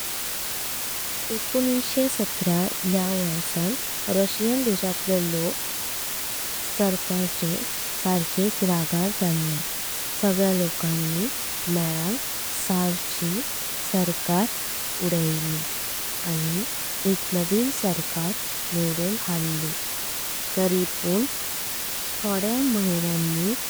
एकूनिसशे सत्तरा या वर्सा रशियन देशातले लोक आपल्या। सरकाराचेर सारखीच रागात जालीं सगळ्या लोकांनी मेलां। च्यार ची सरकार उदयलि आणि एक नवीन सरकार। निवडूनक हाळदी तारिपण थोड्या महिन्यानी